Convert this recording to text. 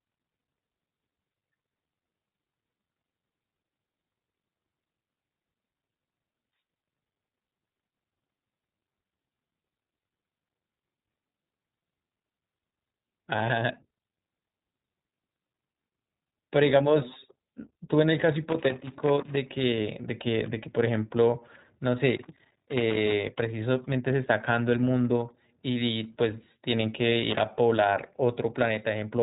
Pero digamos, tú en el caso hipotético de que, de que, de que, por ejemplo, no sé, eh, precisamente se está acabando el mundo y, pues tienen que ir a poblar otro planeta, ejemplo